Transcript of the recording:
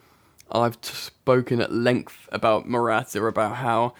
I've spoken at length about Morata, about how